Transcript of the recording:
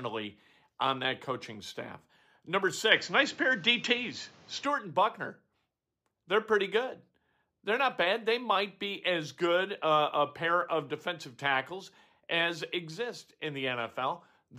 on that coaching staff. Number six, nice pair of DTs, Stewart and Buckner. They're pretty good. They're not bad. They might be as good uh, a pair of defensive tackles as exist in the NFL.